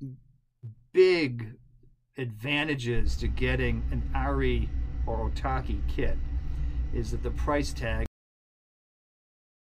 big advantages to getting an Ari or Otaki kit is that the price tag low.